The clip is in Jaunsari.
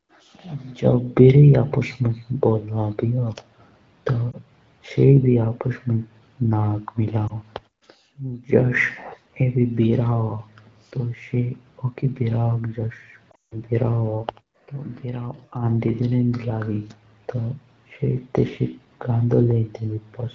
जुसभिरेई होन तो सो भी जब आप्स मुञ बोलौ भी ओ तो सो भी नाक मिलाई कोर बात कोरोन। और जुस भिराई भी होन तो सो ओकी भिरयिक गाँदी लेरी देंदी